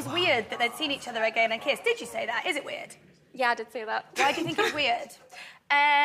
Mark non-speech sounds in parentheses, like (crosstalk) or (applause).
weird that they'd seen each other again and kissed. Did you say that? Is it weird? Yeah, I did say that. Why do you think it's (laughs) weird?